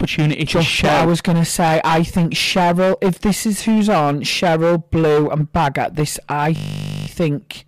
opportunity to Just show. what I was going to say. I think Cheryl, if this is who's on, Cheryl, Blue, and Baga, this, I think